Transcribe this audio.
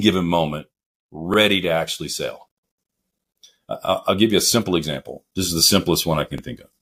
given moment ready to actually sell. I'll give you a simple example. This is the simplest one I can think of